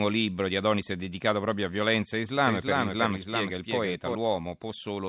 libro di Adonis è dedicato proprio a violenza e Islam. Per l'Islam spiega il poeta: l'uomo può solo